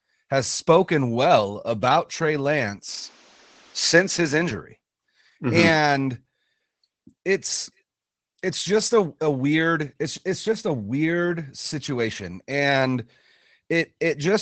has spoken well about Trey Lance since his injury. Mm-hmm. And it's it's just a, a weird it's it's just a weird situation and it it just